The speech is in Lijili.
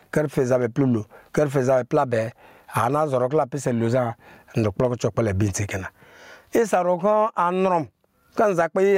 karfe zabɛ plɔ lo karfe zabɛ aplɔ abɛ ana zɔrɔ kɔ a dɔ pisɛ lo za ndɔ kplɔ kucɔ kpɛlɛ bɛn itsi kɛ na isa ruwɔ kɔ anrɔn kɔ nza ukpɛ yiya